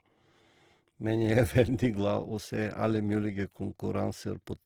Men jeg er veldig glad å se alle mulige konkurranser på